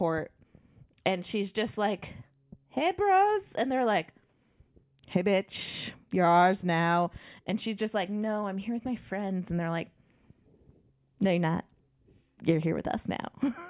court, and she's just like, "Hey, bros!" And they're like, hey bitch you're ours now and she's just like no i'm here with my friends and they're like no you're not you're here with us now